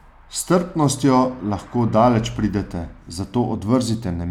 S strpnostjo lahko daleč pridete, zato odvrzite